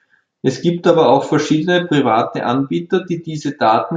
Es gibt aber auch verschiedene private Anbieter, die diese Daten